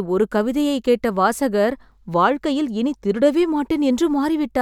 ஒரு கவிதையை கேட்ட வாசகர் வாழ்க்கையில் இனி திருடவே மாட்டேன் என்று மாறிவிட்டாராம்.